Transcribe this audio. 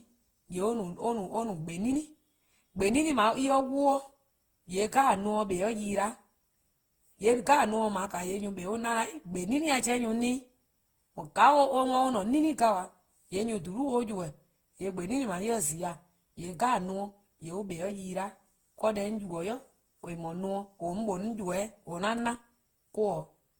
:yee' or no :gbenini', :mor :gbenini' :dao' en 'wluh 'o, :yee' nomor 'jeh kpa 'de yi 'da 'weh. :yee' nomor 'jeh :dao :yee' 'kpa 'o or 'na-dih 'weh, :gbenini'-a 'jeh nyor 'na-ih, :ka or 'worn or :ne-a 'nini' gabaa: :yee' nyor :dhulu' se-or ybeh:. :yee' :gbenini' :dao' :mor en zi, nomor 'jeh :yee' or kpa-dih yi 'da 'weh. Deh 'on yubo-a 'i. :eh mor nomor 'mor :mlor 'on ybeh-a :or 'an 'na-a' or-' 'o. n